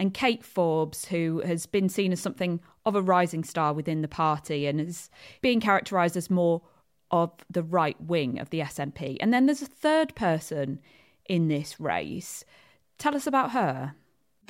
and Kate Forbes, who has been seen as something of a rising star within the party and is being characterised as more of the right wing of the SNP. And then there's a third person in this race. Tell us about her.